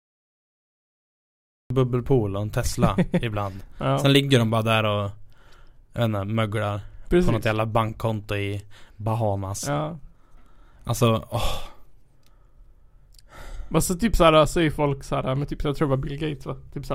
en bubbelpool och en Tesla ibland. Ja. Sen ligger de bara där och jag vet inte, möglar Precis. på något jävla bankkonto i Bahamas. Ja. Alltså, åh. Men typ såhär säger folk såhär, men typ jag tror det var Bill Gates va? Typ såhär